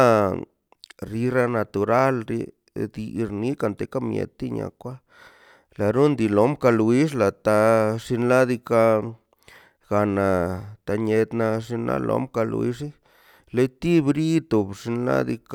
rinra natural bi dii xnikaꞌ teka miete ni kwa karron dii lom ka luish lataa xllin ladikaꞌ gan naꞌ taniet naꞌ xllin ḻa lom ka luishi ḻeti brito bxnaꞌ